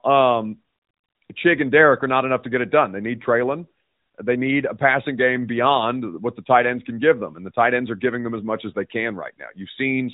um, Chig and Derrick are not enough to get it done. They need Treylon. They need a passing game beyond what the tight ends can give them, and the tight ends are giving them as much as they can right now. You've seen